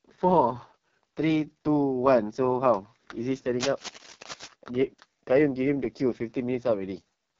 four three two one so how is it standing up okay qayyum give him the cue fifteen minutes up already